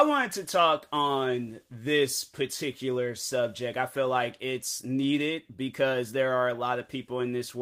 wanted to talk on this particular subject. I feel like it's needed because there are a lot of people in this